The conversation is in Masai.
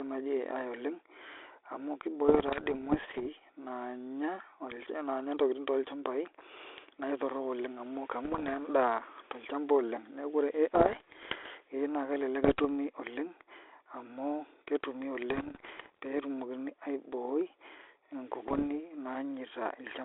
naji Artificial Intelligence oleng' amu kibooyo taadoi nguesi naanya ntokitin tolchambai naa aitorrok oleng' amu kemut naa endaa tolchamba oleng' neeku ore Artificial Intelligence keyieu naa kelelek etumi oleng' amu ketumi oleng' pee etumokini aibooi nkukuni nainosita